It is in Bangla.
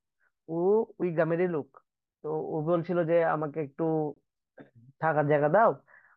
ও ওই গ্রামেরই লোক তো ও বলছিল যে আমাকে একটু থাকার জায়গা দাও